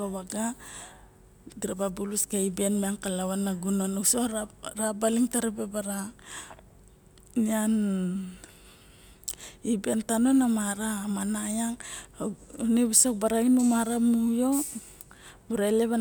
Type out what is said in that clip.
xa vaga diaraba bulus ka iben miang ka lavana gunon uso ra baling ta ribe bara nian iben tano na mara mana yak ne visok bara xain di mara mu yo muru elep